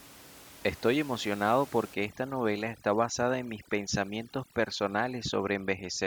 Estoy emocionado porque esta novela está basada en mis pensamientos personales sobre envejecer.